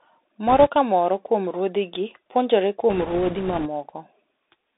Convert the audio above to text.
Moro ka moro kuom ruodhigi puonjore kuom ruodhi mamoko.